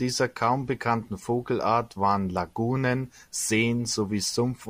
dieser kaum bekannten Vogelart waren Lagunen, Seen sowie Sumpf-